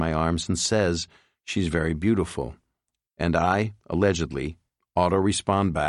my arms and says, She's very beautiful. And I, allegedly, auto respond